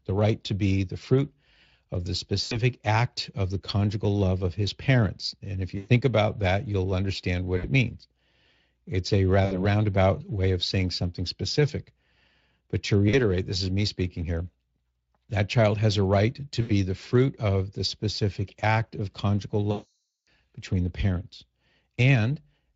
the right to be the fruit of the specific act of the conjugal love of his parents. And if you think about that, you'll understand what it means. It's a rather roundabout way of saying something specific. But to reiterate, this is me speaking here. That child has a right to be the fruit of the specific act of conjugal between the parents and